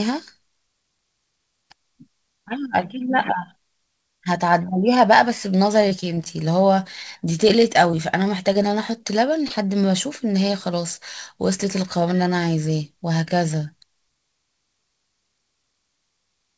أيوة أكيد لأ هتعدليها بقى بس بنظرك انتي اللي هو دي تقلت قوي فانا محتاجه ان انا احط لبن لحد ما اشوف ان هي خلاص وصلت القوام اللي انا عايزاه وهكذا